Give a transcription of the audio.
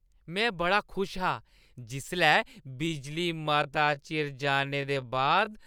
में बड़ा खुश हा जिसलै बिजली मता चिर जाने दे बाद